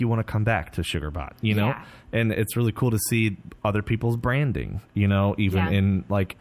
you want to come back to Sugarbot, you know? Yeah. And it's really cool to see other people's branding, you know, even in like